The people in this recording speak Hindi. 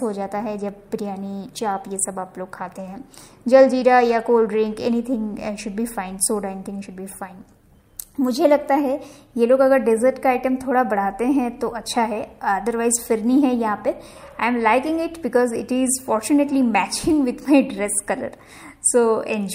हो जाता है जब बिरयानी चाप ये सब आप लोग खाते हैं जल जीरा या cold drink anything should be fine soda anything should be fine मुझे लगता है ये लोग अगर डेजर्ट का आइटम थोड़ा बढ़ाते हैं तो अच्छा है अदरवाइज़ फिरनी है यहाँ पे I am liking it because it is fortunately matching with my dress colour so